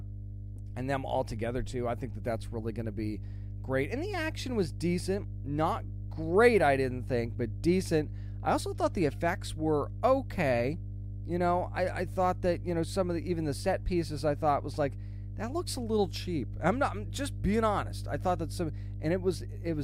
and them all together too. I think that that's really going to be great. And the action was decent, not great, I didn't think, but decent. I also thought the effects were okay. You know, I, I thought that you know some of the even the set pieces I thought was like that looks a little cheap. I'm not I'm just being honest. I thought that some and it was it was